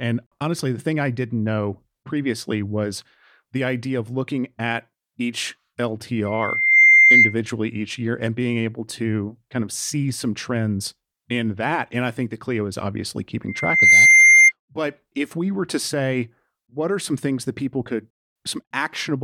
And honestly, the thing I didn't know previously was the idea of looking at each LTR individually each year and being able to kind of see some trends in that. And I think that Clio is obviously keeping track of that. But if we were to say, what are some things that people could, some actionable